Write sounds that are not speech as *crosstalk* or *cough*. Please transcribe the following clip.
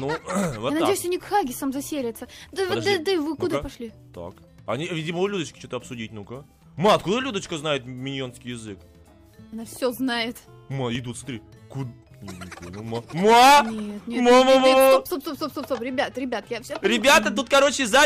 ну, *clears throat* вот Я так. надеюсь, они к Хаги сам заселятся. Да, да, да, вы куда ну пошли? Так. Они, видимо, у Людочки что-то обсудить, ну-ка. Ма, откуда Людочка знает миньонский язык? Она все знает. Ма, идут, смотри. Куда? Не Ма! Ма! Мама, мама! Стоп, стоп, стоп, стоп, стоп, ребят, ребят, я все. Ребята, тут, короче,